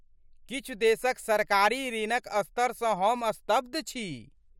किछु देशक सरकारी ऋणक स्तरसँ हम स्तब्ध छी।